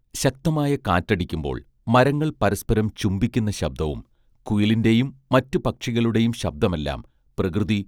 ശക്തമായ കാറ്റടിക്കുമ്പോൾ മരങ്ങൾ പരസ്പരം ചുംബിക്കുന്ന ശബ്ദവും കുയിലിന്റെയും മറ്റു പക്ഷികളുടെയും ശബ്ദമെല്ലാം പ്രകൃതി